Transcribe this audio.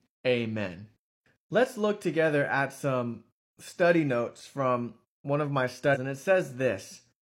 Amen. Let's look together at some study notes from one of my study and it says this